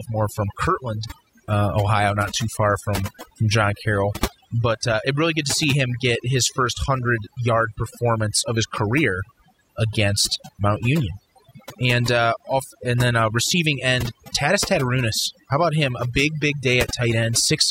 sophomore from Kirtland, uh, Ohio, not too far from from John Carroll. But uh, it really good to see him get his first hundred yard performance of his career against Mount Union. And uh, off, and then uh, receiving end Tatis Tatarunas. How about him? A big, big day at tight end. Six